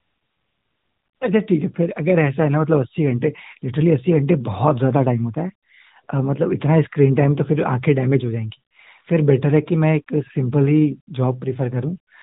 अच्छा ठीक है फिर अगर ऐसा है ना मतलब अस्सी घंटे लिटरली अस्सी घंटे बहुत ज्यादा टाइम होता है अ, मतलब इतना स्क्रीन टाइम तो फिर आंखें डैमेज हो जाएंगी फिर बेटर है कि मैं एक सिंपल ही जॉब प्रिफर करूं